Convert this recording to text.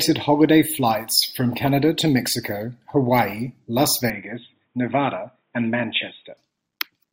holiday flights from Canada to Mexico, Hawaii, Las Vegas, Nevada and Manchester.